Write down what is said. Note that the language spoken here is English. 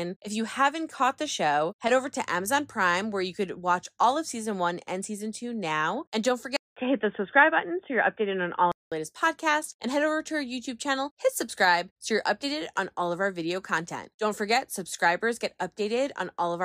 If you haven't caught the show, head over to Amazon Prime where you could watch all of season one and season two now. And don't forget to hit the subscribe button so you're updated on all of our latest podcasts. And head over to our YouTube channel, hit subscribe so you're updated on all of our video content. Don't forget, subscribers get updated on all of